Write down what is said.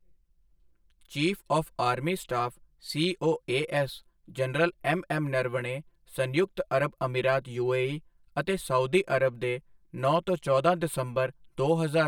chief of army staff COAS general M M Naravane, ਸੰਯੁਕਤ ਅਰਬ ਅਮੀਰਾਤ ਯੂਏਈ ਅਤੇ ਸਊਦੀ ਅਰਬ ਦੇ ਨੌਂ ਤੋਂ ਚੌਦਾਂ ਦਸੰਬਰ ਦੋ ਹਜ਼ਾਰ